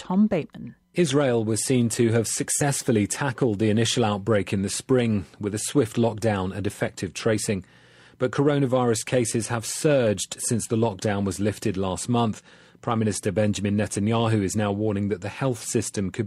Tom Bateman. Israel was seen to have successfully tackled the initial outbreak in the spring with a swift lockdown and effective tracing. But coronavirus cases have surged since the lockdown was lifted last month. Prime Minister Benjamin Netanyahu is now warning that the health system could